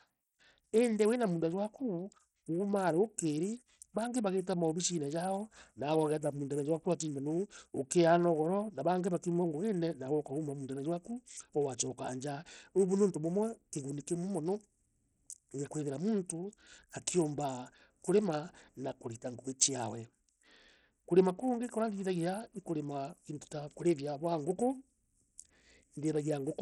iindi wiina muunda jwaaku uuma ruukiri bangi baagita maobicine yaao, naawe ugeeta muundene jwaku watina naa ukiaana ugoro na baangi bakiura ngugine nawe ukauma muundeno jwaku ugachooka nja. Bubu ni untu bumwe kiguni kimwe moo gia kwithirwa muuntu akiumbaa kurima na kuiita ngugi ciawe kurima kungi kuria nthithagia i kurima into ta kurithira bwa nguku ndithagia nguku